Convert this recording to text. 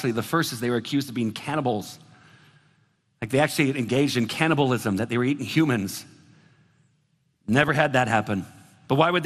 The first is they were accused of being cannibals. Like they actually engaged in cannibalism, that they were eating humans. Never had that happen. But why would